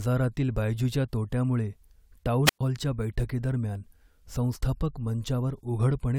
बाजारातील बायजूच्या तोट्यामुळे टाऊनहॉलच्या बैठकीदरम्यान संस्थापक मंचावर उघडपणे